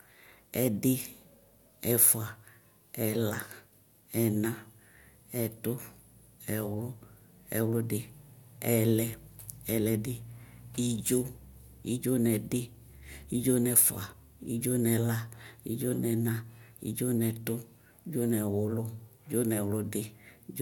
ɛdi ɛfʋa ɛla ɛna ɛtʋ ɛʋlʋ ɛlʋlʋdi ɛlɛ ɛlɛdi idzo idzo nɛdi idzo nɛfʋa idzo nɛla idzo nɛna idzo nɛtʋ idzo nɛwlo idzo nɛwlodi idzo